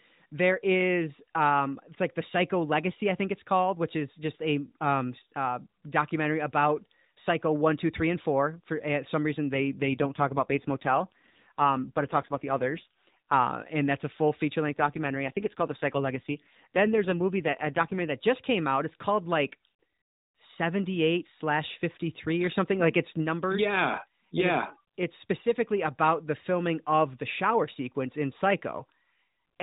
there is um, it's like the Psycho Legacy, I think it's called, which is just a um, uh, documentary about Psycho one, two, three, and four. For uh, some reason, they they don't talk about Bates Motel, um, but it talks about the others. Uh, and that's a full feature length documentary. I think it's called The Psycho Legacy. Then there's a movie that a documentary that just came out. It's called like 78 slash 53 or something. Like it's numbers. Yeah. Yeah. It's, it's specifically about the filming of the shower sequence in Psycho.